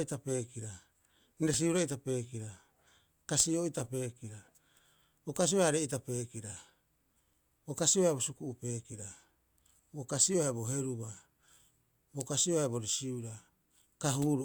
peekira, resiura'ita peekira, kasi'oo'ita peekira, bo kasi'oo haia aree'ita peekira, bo kasi'oo haia bo suku'u peekira, bo kasi'oo haia bo heruba, bo kasi'oo haia bo resira, kahu'uro'a,